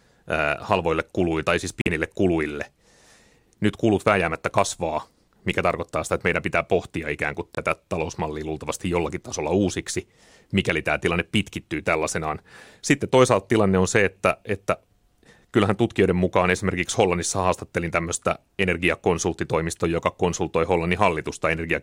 äh, halvoille kuluille tai siis pienille kuluille. Nyt kulut vääjäämättä kasvaa, mikä tarkoittaa sitä, että meidän pitää pohtia ikään kuin tätä talousmallia luultavasti jollakin tasolla uusiksi, mikäli tämä tilanne pitkittyy tällaisenaan. Sitten toisaalta tilanne on se, että, että kyllähän tutkijoiden mukaan esimerkiksi Hollannissa haastattelin tämmöistä energiakonsulttitoimistoa, joka konsultoi Hollannin hallitusta